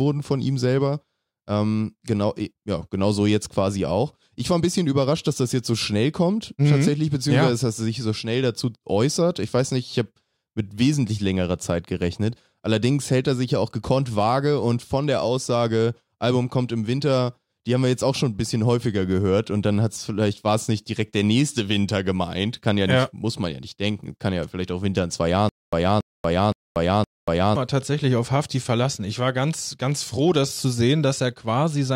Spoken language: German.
wurden von ihm selber. Ähm, genau, ja, genau so jetzt quasi auch. Ich war ein bisschen überrascht, dass das jetzt so schnell kommt, mhm. tatsächlich, beziehungsweise ja. dass er sich so schnell dazu äußert. Ich weiß nicht, ich habe mit wesentlich längerer Zeit gerechnet. Allerdings hält er sich ja auch gekonnt vage und von der Aussage, Album kommt im Winter, die haben wir jetzt auch schon ein bisschen häufiger gehört und dann hat es vielleicht, war es nicht direkt der nächste Winter gemeint. Kann ja, ja nicht, muss man ja nicht denken. Kann ja vielleicht auch Winter in zwei Jahren diesmal tatsächlich auf Hafti verlassen. Ich war ganz, ganz froh, das zu sehen, dass er quasi